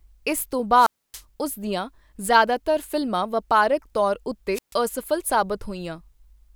ਇਸ ਤੋਂ ਬਾਅਦ, ਉਸ ਦੀਆਂ ਜ਼ਿਆਦਾਤਰ ਫ਼ਿਲਮਾਂ ਵਪਾਰਕ ਤੌਰ ਉੱਤੇ ਅਸਫ਼ਲ ਸਾਬਤ ਹੋਈਆਂ।